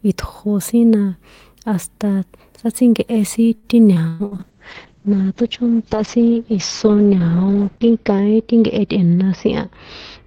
itjo sin na, hasta tsátsínkehe sin ti ña̱o a, na tóchónta sin iso ñao ti kain ti nkehe tꞌe̱na sin a,